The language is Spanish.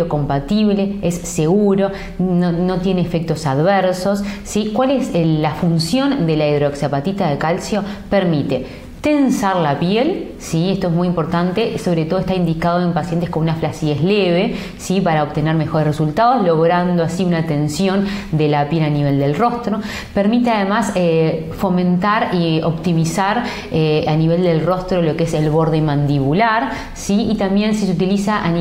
biocompatible, es seguro seguro, no, tiene efectos adversos. ¿sí? ¿Cuál es eh, la función de la hidroxiapatita de calcio? Permite Tensar la piel, ¿sí? esto es muy importante, sobre todo está indicado en pacientes con una flacidez leve, ¿sí? para obtener mejores resultados, logrando así una tensión de la piel a nivel del rostro. Permite además eh, fomentar y optimizar eh, a nivel del rostro lo que es el borde mandibular, ¿sí? y también si se utiliza a